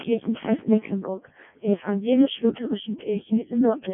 Kirchenkreis Mecklenburg der Evangelisch-Lutherischen Kirche in Norddeutschland.